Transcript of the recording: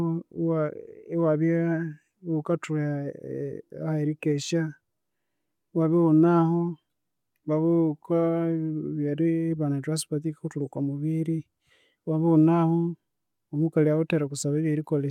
iwa iwabya iwukathuhe ahe- rikesya, iwabya iwunahu iwabya iwukabana transport eyerikuthwalha okomubiri, iwabya wunahu omukalhi awithe erikusaba ngebyerikolhesya